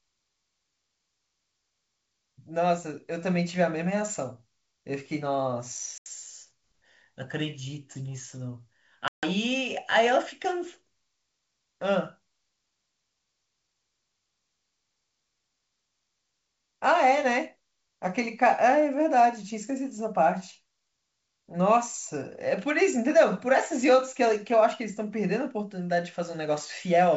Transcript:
Nossa, eu também tive a mesma reação. Eu fiquei, nossa, não acredito nisso, não. Aí, aí ela fica. Ah, ah, é, né? Aquele cara. Ah, é verdade, tinha esquecido dessa parte. Nossa, é por isso, entendeu? Por essas e outras que, ela- que eu acho que eles estão perdendo a oportunidade de fazer um negócio fiel